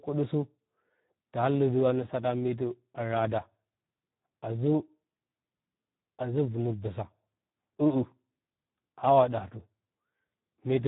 kwoɗəsə ta lədə anə satə ati matə a rada azə azə vɨnə bəsa, ə'ə awa daa sə. Meetə